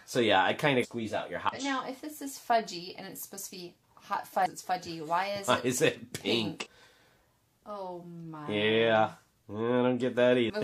So yeah, I kind of squeeze out your hot But now, if this is fudgy and it's supposed to be hot fudge it's fudgy, why is why it? Is it pink? pink? Oh my. Yeah. I don't get that move